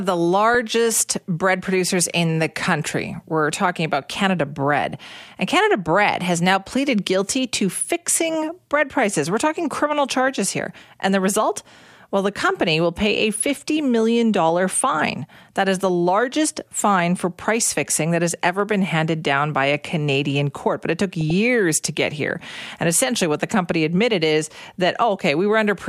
the largest bread producers in the country. We're talking about Canada Bread. And Canada Bread has now pleaded guilty to fixing bread prices. We're talking criminal charges here. And the result? Well, the company will pay a $50 million fine. That is the largest fine for price fixing that has ever been handed down by a Canadian court. But it took years to get here. And essentially, what the company admitted is that, oh, okay, we were under